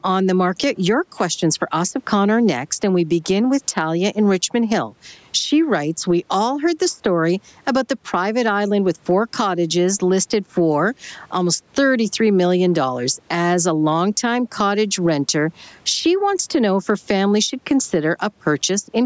On the Market. Your questions for Asif Khan are next, and we begin with Talia in Richmond Hill. She writes, We all heard the story about the private island with four cottages listed for almost $33 million. As a longtime cottage renter, she wants to know if her family should consider a purchase in